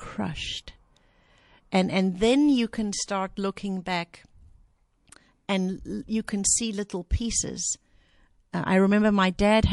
crushed. And and then you can start looking back and l- you can see little pieces. Uh, I remember my dad